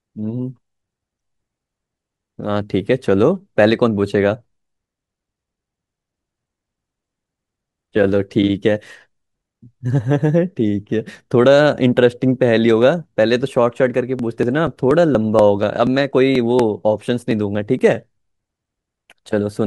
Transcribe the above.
हम्म, हाँ ठीक है चलो पहले कौन पूछेगा चलो ठीक है ठीक है थोड़ा इंटरेस्टिंग पहेली होगा पहले तो शॉर्ट शॉर्ट करके पूछते थे ना अब थोड़ा लंबा होगा अब मैं कोई वो ऑप्शंस नहीं दूंगा ठीक है चलो सुनो